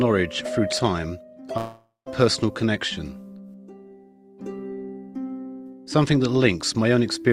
Norwich through time, personal connection. Something that links my own